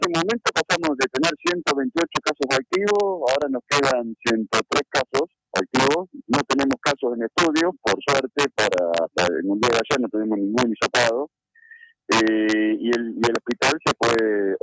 momento pasamos de tener 128 casos activos, ahora nos quedan 103 casos activos. No tenemos casos en estudio, por suerte, para, en un día de ayer no tuvimos ningún hisopado. Eh, y, el, y el hospital se fue